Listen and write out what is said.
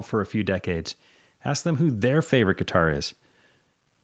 for a few decades, ask them who their favorite guitar is.